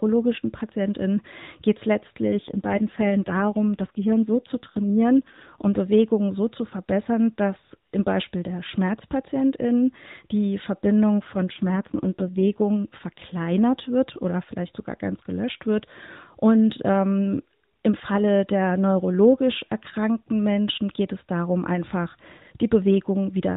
neurologischen Patientinnen geht es letztlich in beiden Fällen darum, das Gehirn so zu trainieren und Bewegungen so zu verbessern, dass im Beispiel der Schmerzpatientinnen die Verbindung von Schmerzen und Bewegung verkleinert wird oder vielleicht sogar ganz gelöscht wird und ähm, im Falle der neurologisch erkrankten Menschen geht es darum, einfach die Bewegung